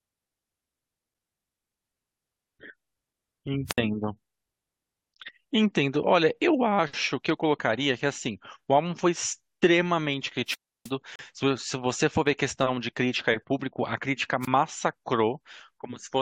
entendo. Entendo. Olha, eu acho que eu colocaria que assim, o álbum foi extremamente criticado. Se, vo- se você for ver questão de crítica e público, a crítica massacrou, como se fosse